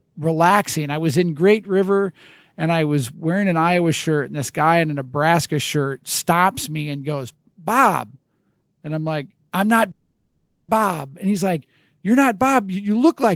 relaxing. I was in Great River and I was wearing an Iowa shirt, and this guy in a Nebraska shirt stops me and goes, Bob. And I'm like, I'm not Bob. And he's like, you're not Bob. You, you look like